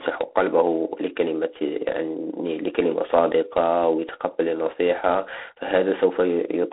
قلبه لكلمة يعني لكلمة صادقة ويتقبل النصيحة فهذا سوف يطور